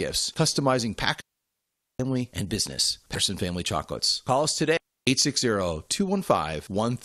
gifts, customizing packaging family and business. Patterson Family Chocolates. Call us today 860 215